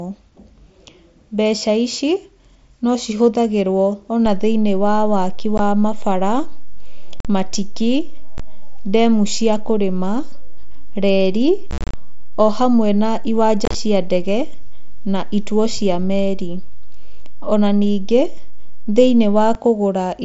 mbeca ici nocihũthagĩrwo harĩ waki wa mabara, matiki, ndemu cia kũrĩma, reri, o hamwe na iwanja cia ndege, na ituo cia meri, ona nĩngĩ thĩinĩ wa kũgũra